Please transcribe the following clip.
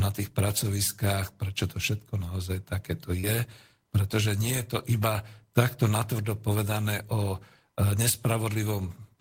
na tých pracoviskách, prečo to všetko naozaj takéto je, pretože nie je to iba takto natvrdo povedané o e, nespravodlivom